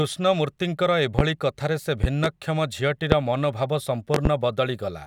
କୃଷ୍ଣମୂର୍ତ୍ତିଙ୍କର ଏଭଳି କଥାରେ ସେ ଭିନ୍ନକ୍ଷମ ଝିଅଟିର ମନୋଭାବ ସମ୍ପୂର୍ଣ୍ଣ ବଦଳିଗଲା ।